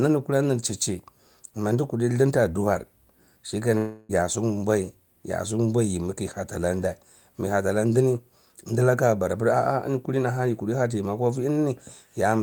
na nr kulini nr tchici manit kure nthdrnta duwar shike ya sum bwai ya sumbwai yimi kiyi heta lan ndae mayi hata lan ndni ndlaka a bara apr a’a ini kulini ahgni kudi hati yimi akwa, vi ini gi yambzi